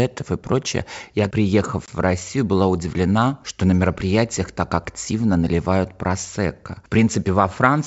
и прочее. Я, приехав в Россию, была удивлена, что на мероприятиях так активно наливают просека. В принципе, во Франции,